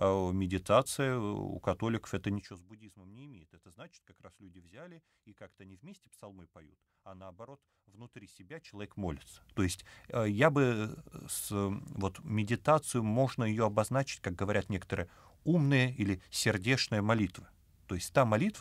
э, медитация э, у католиков это ничего с буддизмом не имеет. Это значит, как раз люди взяли и как-то не вместе псалмы поют, а наоборот, внутри себя человек молится. То есть я бы с, вот медитацию можно ее обозначить, как говорят некоторые, умные или сердечная молитва то есть та молитва,